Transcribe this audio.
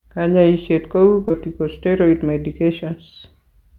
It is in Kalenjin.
Kanyaiset kou corticosteroid medications